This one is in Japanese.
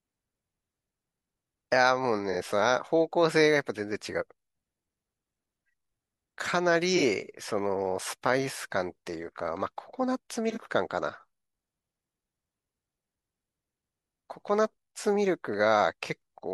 いやー、もうね、さ、方向性がやっぱ全然違う。かなり、その、スパイス感っていうか、まあ、ココナッツミク感かな。ココナッツミルクが結